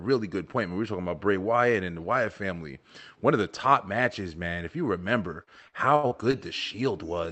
really good point when we were talking about bray wyatt and the wyatt family one of the top matches man if you remember how good the shield was